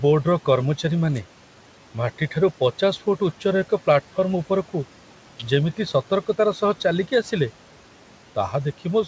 ବୋର୍ଡ଼୍‌ର କର୍ମଚାରୀମାନେ ମାଟି ଠାରୁ ପଚାଶ ଫୁଟ୍ ଉଚ୍ଚର ଏକ ପ୍ଲାଟ୍‌ଫର୍ମ ଉପରକୁ ଯେମିତି ସତର୍କତାର ସହ ଚାଲିକି ଆସିଲେ, ତାହା ଦେଖି ମୋ